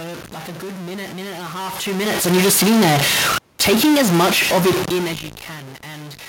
for like a good minute, minute and a half, two minutes, and you're just sitting there taking as much of it in as you can. And